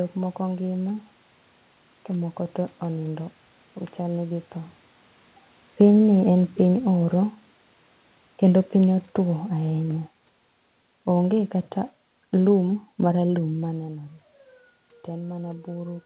Dhok moko ngima to moko to onindo ochalni dhi tho. Pinyni en piny oro kendo piny otwo ahinya. Onge kata lum maralum manenore, te en mana buru